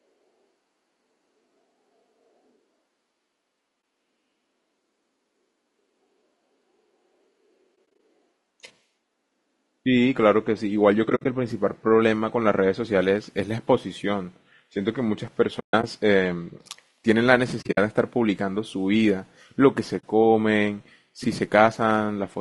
Sí, claro que sí. Igual yo creo que el principal problema con las redes sociales es la exposición. Siento que muchas personas em, tienen la necesidad de estar publicando su vida, lo que se comen, si se casan, las